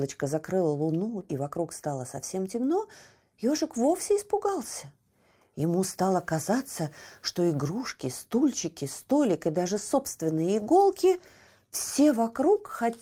облачко закрыло луну и вокруг стало совсем темно, ежик вовсе испугался. Ему стало казаться, что игрушки, стульчики, столик и даже собственные иголки – все вокруг хотят